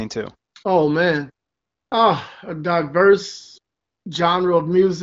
to? Oh man, ah, oh, a diverse genre of music,